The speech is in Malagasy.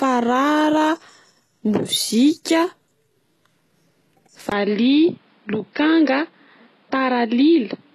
farara, mozika, valiha, lokanga, taralila,